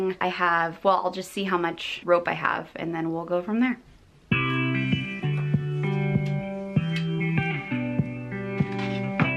I have, well, I'll just see how much rope I have and then we'll go from there.